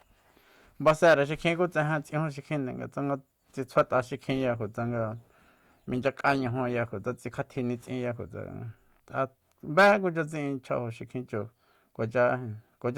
basere xikjin ku tsejen tsijun xikjin tsi tsjuat'a xikjin nga minchya k'á ñajunya kutsa tsikjatji nitsinya kutsa bé kucha tsi'in chjajo xikjin chu kuacha ijin kuacha